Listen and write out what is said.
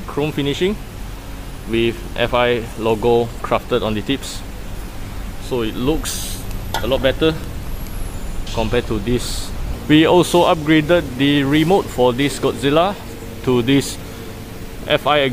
chrome finishing with FI logo crafted on the tips so it looks a lot better compared to this we also upgraded the remote for this Godzilla to this FI